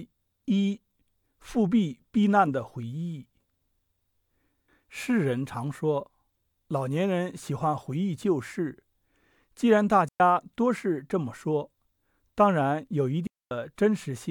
一：复辟避难的回忆。世人常说，老年人喜欢回忆旧事。既然大家多是这么说，当然有一定的真实性。